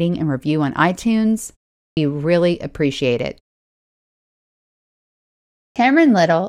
and review on iTunes. We really appreciate it. Tamron Little